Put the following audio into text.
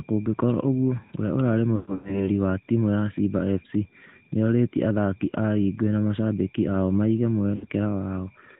gũgĩkorwo ũguo , ũria ũrare mũrugamĩrĩri wa timu ya simba sc nĩorĩtie athaki a ingwe na mashabĩki ao maige mwerekera wao